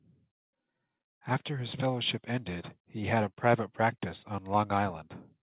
After his fellowship ended, he had a private practice on Long Island.